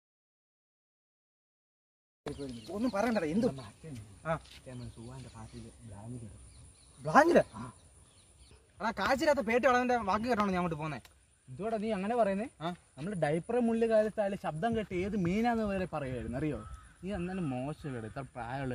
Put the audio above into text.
ഇങ്ങോട്ട് ഒന്നും പറയണ്ടടാ എന്തുവാ സുഹാന്റെ പാട്ടിൽ ബ്ലാഞ്ചില് ബ്ലാഞ്ചില് അതാ കാഴ്ചയില്ലാത്ത പേട്ട് വളവിന്റെ വാക്ക് കേട്ടോ ഞാൻ അങ്ങോട്ട് പോന്നെ ഇതോടെ നീ അങ്ങനെ പറയുന്നേ നമ്മൾ ഡൈപ്പറെ മുള്ളി കാലത്തായാലും ശബ്ദം കേട്ട് ഏത് മീനാന്ന് വരെ പറയുമായിരുന്നു അറിയോ നീ എന്നാലും മോശം കേട്ടോ ഇത്ര പ്രായമുള്ള